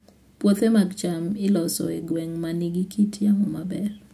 Puothe mag cham iloso e gwenge ma nigi kit yamo maber.